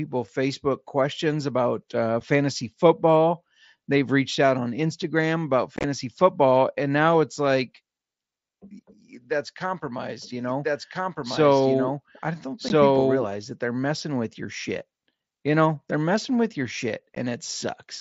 people Facebook questions about uh, fantasy football They've reached out on Instagram about fantasy football, and now it's like that's compromised, you know? So I don't think people realize that they're messing with your shit. You know, they're messing with your shit and it sucks.